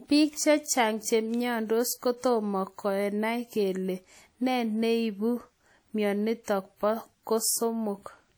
piik chechang chemiandos kotomoo kenai kele ne neibuu mionitok po kosomok.